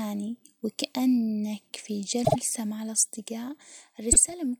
ثاني وكأنك في جلسة مع الأصدجاء، الرسالة ممكن